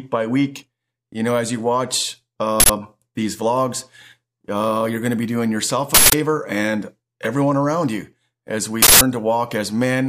by week. You know, as you watch uh, these vlogs, uh, you're going to be doing yourself a favor and everyone around you as we learn to walk as men